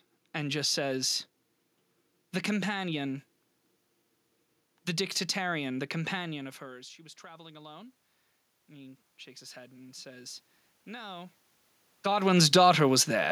and just says, The companion, the dictatorial, the companion of hers, she was traveling alone? And he shakes his head and says, No, Godwin's daughter was there.